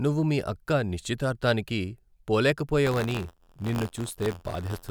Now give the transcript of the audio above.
నువ్వు మీ అక్క నిశ్చితార్థానికి పోలేకపోయావని నిన్ను చూస్తే బాధేస్తుంది.